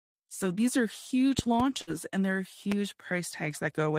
So these are huge launches and there are huge price tags that go